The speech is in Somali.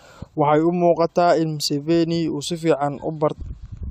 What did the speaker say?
Waxay u muuqataa in Museveni uu si fiican u bartay